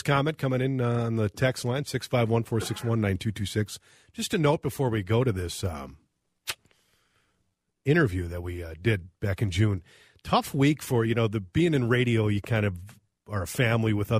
comment coming in uh, on the text line, 651 Just a note before we go to this um, interview that we uh, did back in June. Tough week for, you know, the being in radio, you kind of are a family with